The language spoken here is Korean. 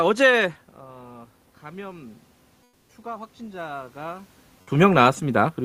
어제 어, 감염 추가 확진자가 두 명 나왔습니다. 그리고 2차